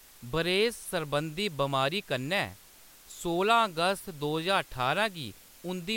बरेस सरबंधी बमारी कन्नै सोलां अगस्त दो ज्हार ठारां गी उंʼदी